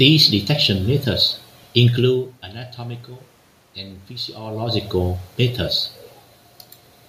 These detection methods include "anatomical" and "physiological" methods.